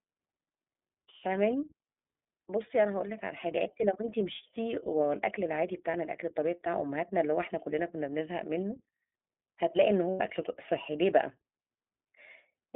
فاهماني بصي انا هقول لك على حاجه انت لو انت مشيتي ورا الاكل العادي بتاعنا الاكل الطبيعي بتاع امهاتنا اللي هو احنا كلنا كنا بنزهق منه هتلاقي ان هو اكل ط- صحي ليه بقى